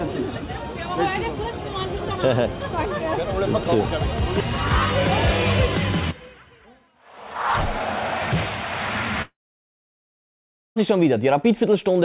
Danke. sie schon wieder, die Rapidviertelstunde